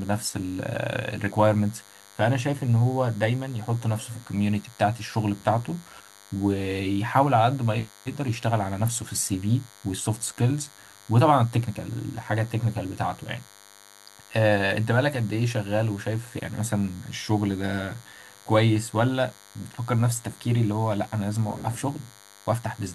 بنفس الريكويرمنتس فانا شايف ان هو دايما يحط نفسه في الكوميونتي بتاعت الشغل بتاعته ويحاول على قد ما يقدر يشتغل على نفسه في السي في والسوفت سكيلز وطبعا التكنيكال الحاجة التكنيكال بتاعته يعني آه، انت بقالك قد ايه شغال وشايف يعني مثلا الشغل ده كويس ولا بتفكر نفس تفكيري اللي هو لا انا لازم اوقف شغل وافتح